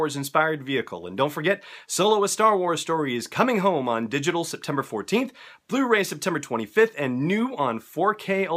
Wars inspired vehicle. And don't forget, Solo a Star Wars story is coming home on digital September 14th, Blu-ray September 25th, and new on 4K